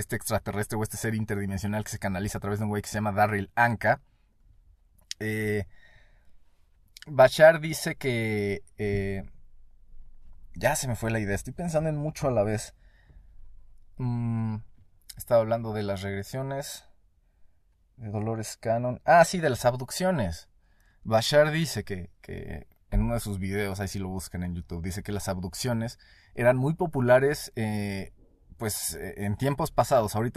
este extraterrestre o este ser interdimensional que se canaliza a través de un güey que se llama Darryl Anka. Eh, Bashar dice que... Eh, ya se me fue la idea, estoy pensando en mucho a la vez. Mm, estaba hablando de las regresiones, de Dolores Cannon. Ah, sí, de las abducciones. Bashar dice que en uno de sus videos, ahí sí lo buscan en YouTube, dice que las abducciones eran muy populares eh, pues eh, en tiempos pasados. Ahorita